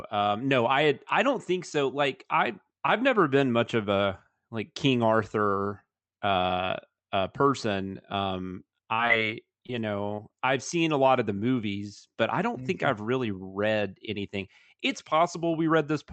um, no, I had, I don't think so. Like I I've never been much of a like King Arthur uh, uh person. Um, I you know, I've seen a lot of the movies, but I don't mm-hmm. think I've really read anything. It's possible we read this